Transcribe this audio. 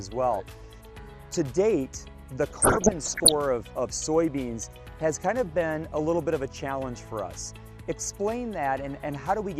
as well. To date, the carbon score of, of soybeans has kind of been a little bit of a challenge for us. Explain that and, and how do we